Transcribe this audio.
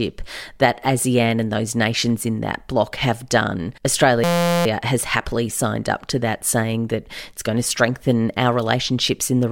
that ASEAN and those nations in that bloc have done. Australia has happily signed up to that, saying that it's going to strengthen our relationships in the